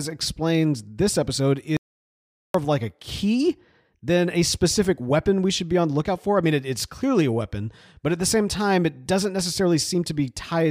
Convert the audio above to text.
explained this episode is of like a key than a specific weapon we should be on the lookout for. I mean, it, it's clearly a weapon, but at the same time, it doesn't necessarily seem to be tied